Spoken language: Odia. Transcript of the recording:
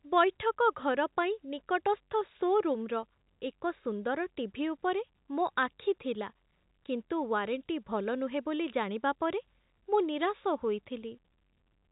ବୈଠକ ଘର ପାଇଁ ନିକଟସ୍ଥ ଶୋ'ରୁମ୍‌ର ଏକ ସୁନ୍ଦର ଟେଲିଭିଜନ୍ ଉପରେ ମୋ ଆଖି ଥିଲା, କିନ୍ତୁ ୱାରେଣ୍ଟି ଭଲ ନୁହେଁ ବୋଲି ଜାଣିବା ପରେ ମୁଁ ନିରାଶ ହୋଇଥିଲି।